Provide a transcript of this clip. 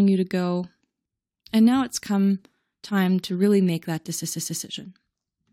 you to go. And now it's come time to really make that decision.